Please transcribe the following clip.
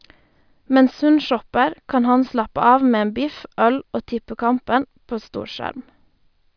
Mens hun shopper, kan han slappe av med en biff, øl og tippekampen på storskjerm.